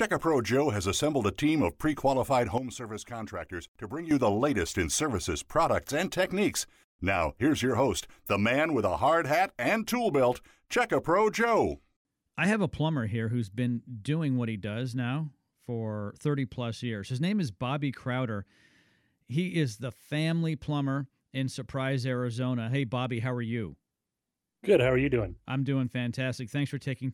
Check A Pro Joe has assembled a team of pre qualified home service contractors to bring you the latest in services, products, and techniques. Now, here's your host, the man with a hard hat and tool belt, Check A Pro Joe. I have a plumber here who's been doing what he does now for 30 plus years. His name is Bobby Crowder. He is the family plumber in Surprise, Arizona. Hey, Bobby, how are you? Good. How are you doing? I'm doing fantastic. Thanks for taking